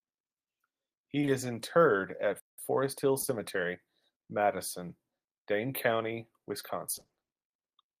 He is interred at Forest Hill Cemetery, Madison, Dane County, Wisconsin.